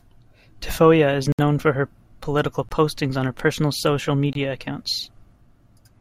Tafoya is known for her political postings on her personal social media accounts.